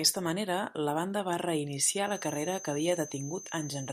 D'aquesta manera, la banda va reiniciar la carrera que havia detingut anys